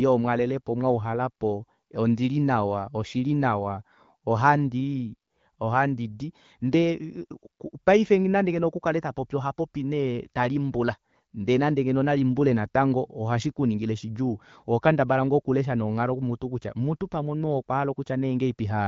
yoo mwalelepo mwauhalapo ondilinawa oshili nawa ohandii ohandidi ndee paife nande okukale tapopi ohapopi nee talimbula ndee nande nengeno nalimbule natango ohashikuningile shidjuu ohokendabala nee okulesha onghalo kutya mutu pamwe omunhu okwahala nee okutya ngahelipi hano